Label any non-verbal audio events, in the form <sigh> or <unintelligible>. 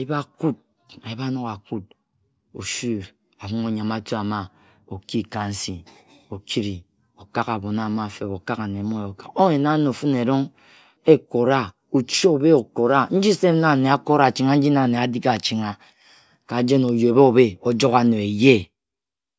ayip akut, ayip anog-akut, oshuu abhing-onyam-atu ama oki ka nsi. Okiri, okak abhon ama feb, okak ane mma, oyena ano finerong eкога, ochi-obhe окоrа, nji self <unintelligible> na ane akora achingha, nji na ane adig-achingha ka jen oyed obhe ojogano eyeh